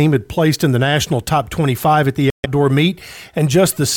team had placed in the national top 25 at the outdoor meet, and just the